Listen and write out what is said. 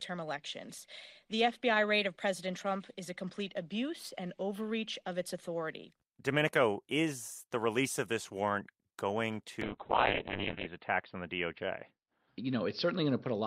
midterm elections. The FBI raid of President Trump is a complete abuse and overreach of its authority. Domenico, is the release of this warrant going to quiet any of these attacks on the DOJ? you know, it's certainly going to put a lot